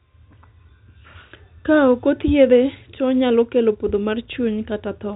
ka ok othiedhe to onyalo kelo podho mar chuny kata tho